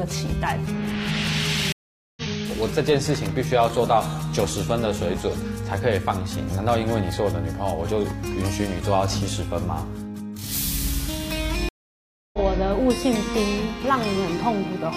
期待。我这件事情必须要做到九十分的水准才可以放心。难道因为你是我的女朋友，我就允许你做到七十分吗？我的悟性低，让你很痛苦的